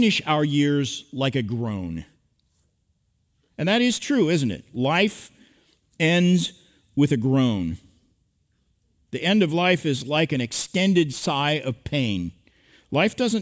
our years like a groan. And that is true, isn't it? Life ends with a groan. The end of life is like an extended sigh of pain. Life doesn't